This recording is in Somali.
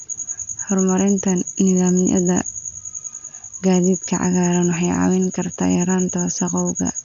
Hormarinta nidaamyada gaadiidka cagaaran waxay caawin kartaa yareynta wasakhowga.